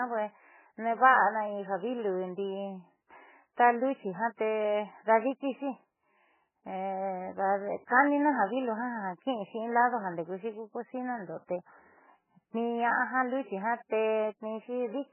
neeva'ana in ja vilu ndi'i taja luchi jiaa te daadi'ikixi kaánina ja vilu ja ki'inxi in ladu jandeekuuxi ku cosinando te tniiña'a ja luchi tniinxi diki